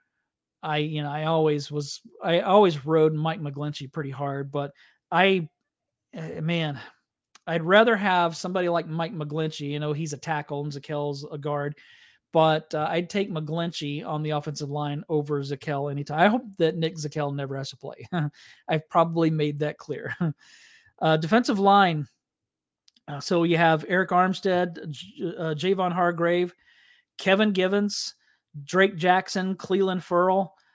I you know I always was I always rode Mike McGlinchey pretty hard, but I eh, man, I'd rather have somebody like Mike McGlinchey. You know he's a tackle and Zakelj's a guard but uh, I'd take McGlinchey on the offensive line over Zakelj anytime. I hope that Nick Zakelj never has to play. I've probably made that clear. uh, defensive line. Uh, so you have Arik Armstead, J- uh, Javon Hargrave, Kevin Givens, Drake Jackson, Clelin Ferrell,